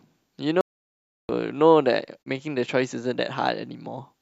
you know you know that making the choice isn't that hard anymore